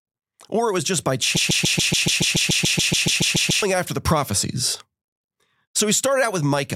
or it was just by chance. going after the prophecies. So he started out with Micah.